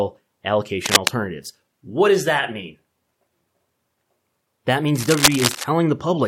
allocation alternatives. What does that mean? That means WD is telling the public